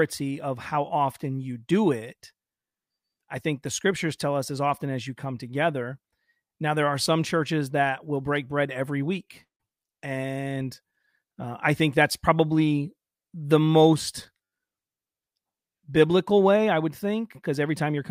of how often you do it. I think the scriptures tell us as often as you come together. Now, there are some churches that will break bread every week. And uh, I think that's probably the most biblical way, I would think, because every time you're